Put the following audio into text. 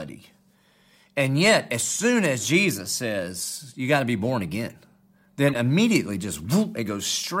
And yet, as soon as Jesus says, you got to be born again, then immediately just whoop, it goes straight